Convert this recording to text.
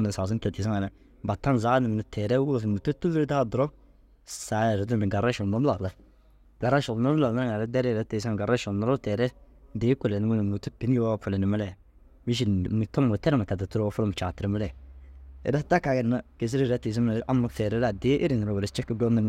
ni saasin kee tiisiŋare. Batan zaadini teere gursa mûto tûlurdaa duro saa yerdir ni garaši nur lanir. Garašuu nur lanir ŋa re deriiree tiisiŋare garašuu nuruu teere dii koloniroore mûto pînii wawoo kolonimire mîšil mûto moter ma taditiroo furum caatirimire. Ina ta kaa ginna kisiriiree tiisiŋare amma teere ru addii êra nira gura cikii gonir